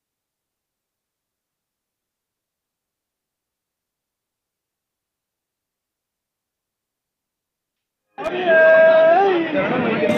Yeah!